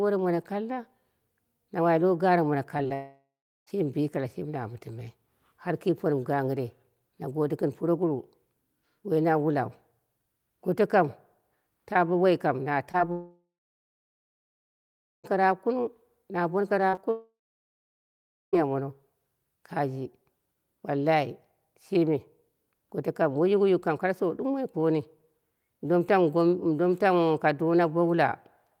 worom mobo kalla, na wai lo garak mono kalla. Shimi bikala shimi na mɨtɨmai, har ki pori mɨ gangɨre na gode gɨn puroguruwu woi na wulau, goto kam ta bo woi na ta bo bonko raap kunung, na bonko raap miya mono, kaji wallayi shimi goto kam wuyuiwayuk shimi sau ɗumoi koni mɨ domu tam gom kaduna bo wula.